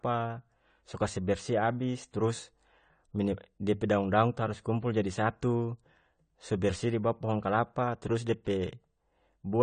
kelapa so kase bersih abis trus dia pe daun daun tu harus kumpul jadi satu se bersih di bawa pohon kalapa trus dia pe buah